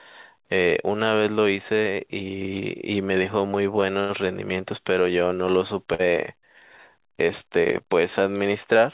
Eh, una vez lo hice y, y me dejó muy buenos rendimientos, pero yo no lo supe, este, pues administrar.